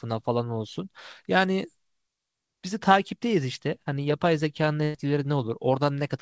falan olsun. Yani bizi takipteyiz işte. Hani yapay zekanın etkileri ne olur? Oradan ne kadar